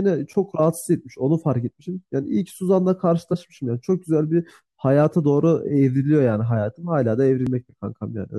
beni çok rahatsız etmiş. Onu fark etmişim. Yani ilk Suzan'la karşılaşmışım. Yani çok güzel bir hayata doğru evriliyor yani hayatım. Hala da evrilmekte kankam yani.